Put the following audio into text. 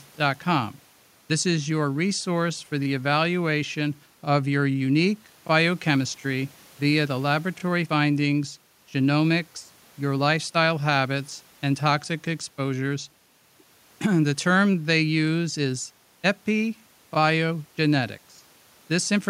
uhealth.com. This is your resource for the evaluation of your unique biochemistry via the laboratory findings, genomics, your lifestyle habits, and toxic exposures. the term they use is epibiogenetics. This